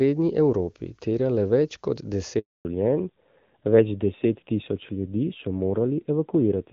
srednji Evropi terjale več kot deset življenj, več deset tisoč ljudi so morali evakuirati.